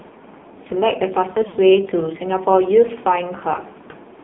Select The fastest Way to Singapore Youth Flying Club